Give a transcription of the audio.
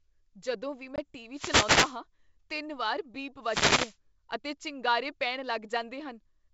ਜਦੋਂ ਵੀ ਮੈਂ ਟੀਵੀ ਚੱਲਾਉਂਦਾ ਹਾਂ, ਤਿੰਨ ਵਾਰ ਬੀਪ ਵਜਦੀ ਹੈ ਅਤੇ ਚਿੰਗਾਰੇ ਪੈਣ ਲੱਗ ਜਾਂਦੇ ਹਨ ।